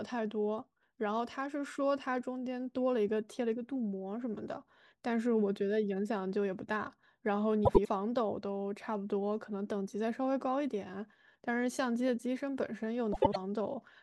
太多。然后他是说它中间多了一个贴了一个镀膜什么的，但是我觉得影响就也不大。然后你防抖都差不多，可能等级再稍微高一点，但是相机的机身本身又能防抖。